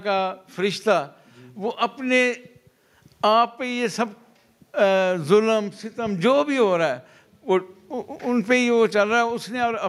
का फरिश्ता वो अपने आप पे ये सब जुल्म सितम जो भी हो रहा है वो उन पे ही वो चल रहा है उसने और